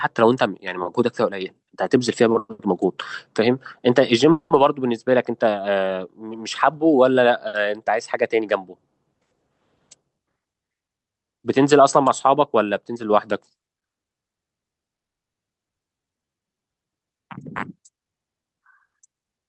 حتى لو انت م- يعني مجهودك فيها قليل انت هتبذل فيها برضو مجهود فاهم انت الجيم برضو بالنسبه لك انت آه م- مش حابه ولا لا آه انت عايز حاجه تاني جنبه بتنزل اصلا مع اصحابك ولا بتنزل لوحدك